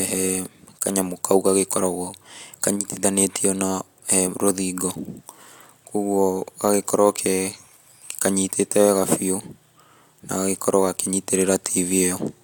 he kanyamũ kau gagĩkoragwo kanyitithanĩtio na rũthingo. Koguo gagagĩkorwo kanyitĩte wega biũ na gagagĩkorwo gakĩnyitĩrĩra TV ĩyo.